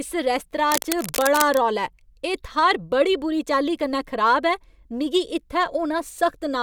इस रेस्तरा च बड़ा रौला ऐ, एह् थाह्‌र बड़ी बुरी चाल्ली कन्नै खराब ऐ, मिगी इत्थै होना सख्त